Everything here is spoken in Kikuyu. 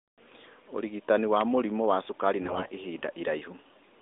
ũrigitani wa mũrimu wa cukari nĩ wa ihinda iraihu